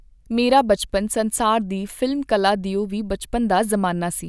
ਮੇਰਾ ਬਚਪਨ ਸੰਸਾਰ ਦੀ ਫ਼ਿਲਮ-ਕਲਾ ਦਿਓ ਵੀ ਬਚਪਨ ਦਾ ਜ਼ਮਾਨਾ ਸੀ.